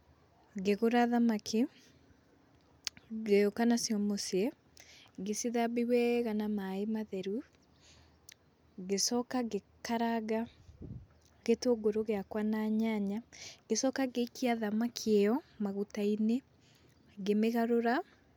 ngĩgũra thamaki, ngĩũka nacio mũciĩ, ngĩcithambia weega na maĩ matheru, ngĩcoka ngĩkaranga gĩtũngũrũ gĩakwa na nyanya, ngĩcoka ngĩikia thamaki ĩyo maguta-inĩ, ngĩmĩgarũra,